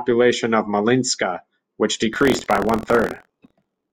population of Malinska, which decreased by one third.